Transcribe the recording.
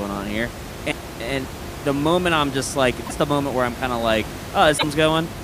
going on here and and the moment I'm just like the moment where I'm kind of like oh this film's going